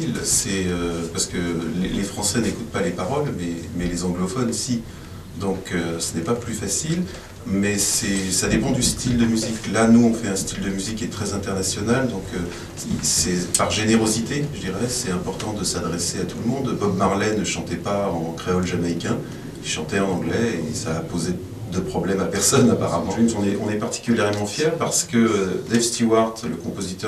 C'est parce que les, Français n'écoutent pas les paroles, mais, mais les anglophones, si. Donc euh, ce n'est pas plus facile, mais ça dépend du style de musique. Là, nous, on fait un style de musique qui est très international, donc euh, c'est par générosité, je dirais, c'est important de s'adresser à tout le monde. Bob Marley ne chantait pas en créole jamaïcain, il chantait en anglais et ça a posé de problème à personne apparemment. On est, on est particulièrement fiers parce que euh, Dave Stewart, le compositeur